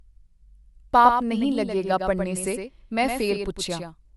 ਪਾਪ ਨਹੀਂ ਲਗੇਗਾ ਪੜ੍ਹਨੇ ਸੇ?” ਮੈਂ ਫੇਰ ਪੁੱਛਿਆ.